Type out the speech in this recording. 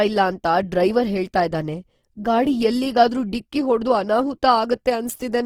ಇಲ್ಲ ಅಂತ ಡ್ರೈವರ್ ಹೇಳ್ತಾ ಇದಾನೆ. ಗಾಡಿ ಎಲ್ಲಿಗಾದ್ರೂ ಡಿಕ್ಕಿ ಹೊಡ್ದು ಅನಾಹುತ ಆಗತ್ತೆ ಅನ್ಸ್ತಿದೆ